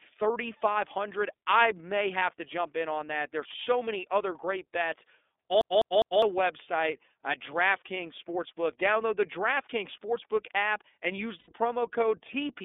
3,500. I may have to jump in on that. There's so many other great bets on the website at DraftKings Sportsbook. Download the DraftKings Sportsbook app and use promo code